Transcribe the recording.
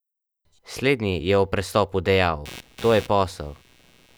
Slednji je ob prestopu dejal: "To je posel.